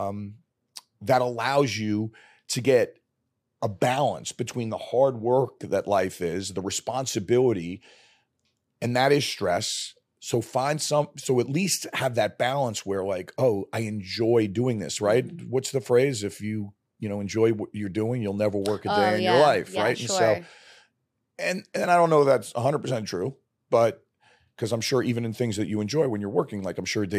um, that allows you to get a balance between the hard work that life is, the responsibility, and that is stress. So find some, so at least have that balance where, like, oh, I enjoy doing this, right? Mm-hmm. What's the phrase? If you, you know, enjoy what you're doing, you'll never work a oh, day in yeah. your life, yeah, right? Sure. And so, and and I don't know that's 100% true, but because I'm sure even in things that you enjoy when you're working, like I'm sure